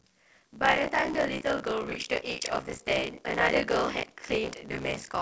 by the time the little girl reached the edge of the stand another girl had claimed the mascot